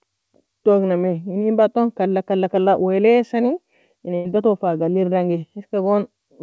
tooge nami enn bata ghasie log kala kala welasani en علبة toe fa galirdangi eska gon